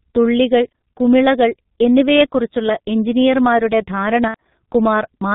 തുള്ളികൾ, കുമിളകൾ എന്നിവയെക്കുറിച്ചുള്ള എഞ്ചിനീയർമാരുടെ ധാരണ കുമാർ